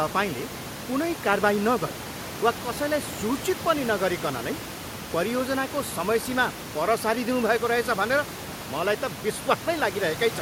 तपाईँले कुनै कारबाही नगरी वा कसैलाई सूचित पनि नगरीकन नै परियोजनाको समयसीमा पर सारिदिनुभएको रहेछ भनेर मलाई त विश्वास नै लागिरहेकै